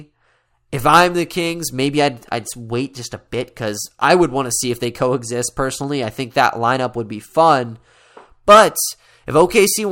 If I'm the Kings, maybe I'd, I'd wait just a bit because I would want to see if they coexist personally. I think that lineup would be fun. But if OKC